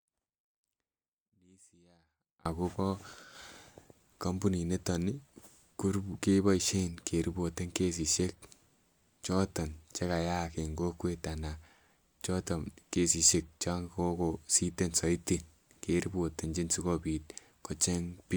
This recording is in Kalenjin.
akobo kampuniniton keboisyen kerepoten kesisyek choton chekayaak eng kokwet anan kesisyek choton chekokositen zaiti keripotenchin, sikopit kocheng